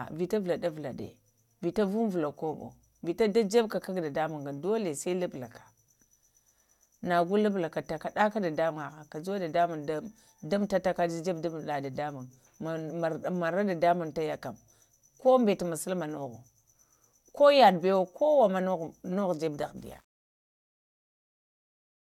mahə vita vuŋvula koɓo vita də da ŋebuka kaga dadamaŋ kam dolə da ŋebuka lubalaka, nago lubulaka ta kanuta dadamuyha, kajawa ta mafataka jekə ɗəvala ɗadamaŋha, mərundun məra dadatnuŋ taya kam ko ŋbata muslama noho, ko yaɗa bəwo ko wa ma noho jeɓə daghdəya,